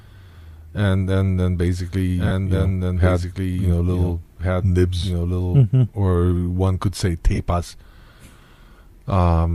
and and then basically you know had you know little nibs, mm-hmm. or one could say tapas. Um,